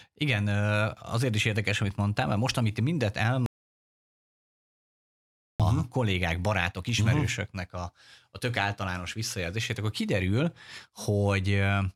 Igen, azért is érdekes, amit mondtál, mert most, amit mindet elmondtál, uh-huh. kollégák, barátok, ismerősöknek mhm. a, a tök általános visszajelzését, akkor kiderül, hogy,